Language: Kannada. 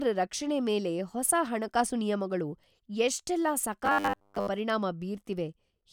ರಕ್ಷಣೆ ಮೇಲೆ ಹೊಸ ಹಣಕಾಸು ನಿಯಮಗಳು ಎಷ್ಟೆಲ್ಲ ಸಕಾರಾತ್ಮಕ ಪರಿಣಾಮ ಬೀರ್ತಿವೆ,